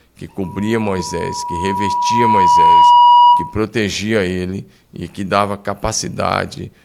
que cobria Moisés, que revertia Moisés, que protegia ele e que dava capacidade